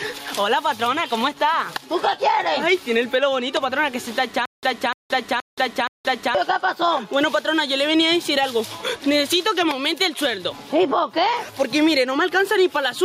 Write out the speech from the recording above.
Hola, patrona, ¿cómo está? ¿Tú qué quieres? Ay, tiene el pelo bonito, patrona, que se está echando. tuyo, ¿qué pasó? Bueno, patrona, yo le venía a decir algo. Necesito que me aumente el sueldo. ¿Y por qué? Porque mire, no me alcanza ni para las